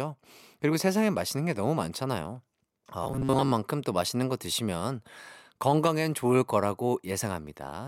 그리고 세상에 맛있는 게 너무 많잖아요. 어, 운동한 만큼 또 맛있는 거 드시면 건강엔 좋을 거라고 예상합니다.